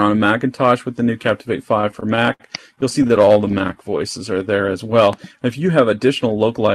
on a Macintosh with the new Captivate 5 for Mac, you'll see that all the Mac voices are there as well. If you have additional localized